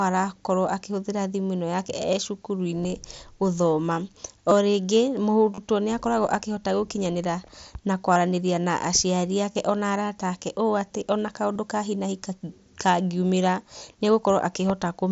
arakorwo akĩhũthĩra thimũ ĩno yake e cukuruinĩ gũthoma. Orĩngĩ mũrutwo nĩakoragwo akĩhota gũkinyanĩra na kwaranĩria na aciari ake ona arata ake, ũũ atĩ ona kaũndũ ka hi na hi kangĩũmĩra nĩagũkorwo akĩhota